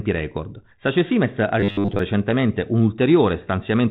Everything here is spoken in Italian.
record. Sacesimes ha ricevuto recentemente un ulteriore stanziamento